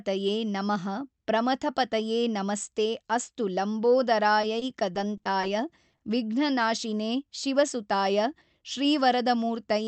ನಮಃ ಪ್ರಮಥಪತಯೇ ನಮಸ್ತೇ ಅಸ್ತು ಲಂಬೋದರಾಯೈಕದಂತಾಯ ವಿಘ್ನನಾಶಿನೇ ಶಿವಸುತಾಯ ಶ್ರೀವರದಮೂರ್ತಯೇ